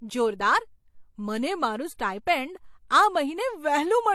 જોરદાર! મને મારું સ્ટાઇપેન્ડ આ મહિને વહેલું